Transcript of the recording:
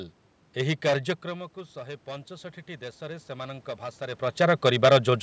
ଏହି କାର୍ଯ୍ୟକ୍ରମକୁ ଶହେ ପଞ୍ଚଷଠିଟି ଦେଶରେ ସେମାନଙ୍କ ଭାଷାରେ ପ୍ରଚାର କରିବାର